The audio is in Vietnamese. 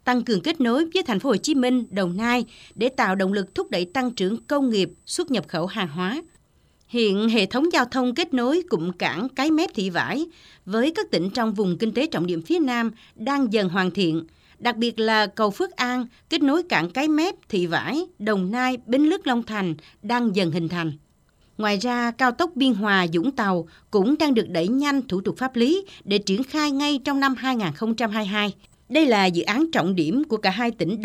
tăng cường kết nối với thành phố Hồ Chí Minh, Đồng Nai để tạo động lực thúc đẩy tăng trưởng công nghiệp, xuất nhập khẩu hàng hóa. Hiện hệ thống giao thông kết nối cụm cảng Cái Mép Thị Vải với các tỉnh trong vùng kinh tế trọng điểm phía Nam đang dần hoàn thiện, đặc biệt là cầu Phước An kết nối cảng Cái Mép Thị Vải, Đồng Nai, Bến Lức Long Thành đang dần hình thành. Ngoài ra, cao tốc Biên Hòa – Dũng Tàu cũng đang được đẩy nhanh thủ tục pháp lý để triển khai ngay trong năm 2022. Đây là dự án trọng điểm của cả hai tỉnh